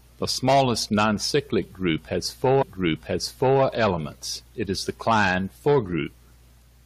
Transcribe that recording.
The smallest non-cyclic group has four elements; it is the Klein four-group.